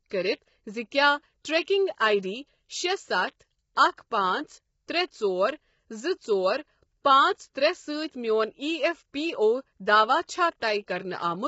کٔرتھ زِ کیٛاہ ٹریکنگ آیۍ ڈی شےٚ ستھ اکھ پانٛژ ترٛے ژور زٕ ژور پانٛژ ترٛے سۭتۍ میٛون ایی ایف پی او داواہ چھا طے کَرنہٕ آمت؟